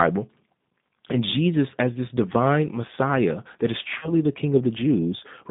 Bible. And Jesus, as this divine Messiah that is truly the King of the Jews,